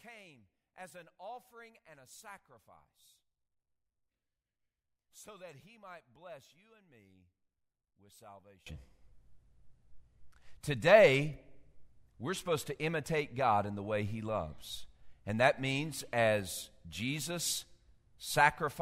came as an offering and a sacrifice so that he might bless you and me with salvation. Today, we're supposed to imitate God in the way he loves. And that means as Jesus sacrificed